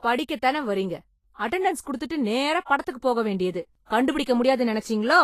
படிக்கத் தானே வரீங்க, அட்டெண்டன்ஸ் கொடுத்துட்டு நேரா படத்துக்குப் போக வேண்டியது, கண்டுபிடிக்க முடியாதுன்னு நினைச்சீங்களோ!